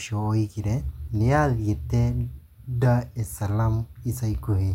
ũcio oigire, nĩ aathiĩte Dar es Salaam ica ikuhĩ.